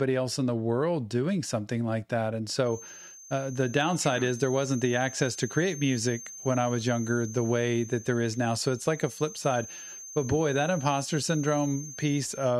else in the world doing something like that. And so uh, the downside is there wasn't the access to create music when I was younger the way that there is now. So it's like a flip side. But boy, that imposter syndrome piece